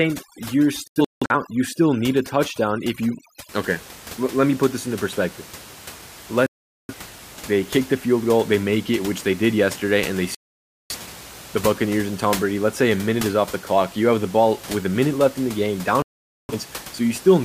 same you're still down you still need a touchdown if you okay, l- let me put this into perspective. Let's they kick the field goal, they make it, which they did yesterday and they the Buccaneers and Tom Brady. Let's say a minute is off the clock. You have the ball with a minute left in the game, down points. So you still